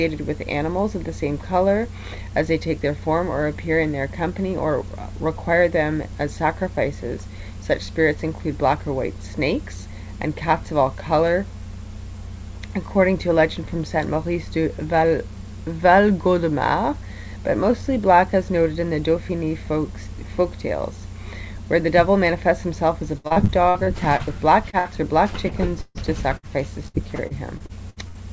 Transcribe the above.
with animals of the same color as they take their form or appear in their company or require them as sacrifices. Such spirits include black or white snakes and cats of all color. According to a legend from Saint Maurice de Val, Val Godemar, but mostly black as noted in the Dauphiné folk tales, where the devil manifests himself as a black dog or cat with black cats or black chickens used as sacrifices to carry him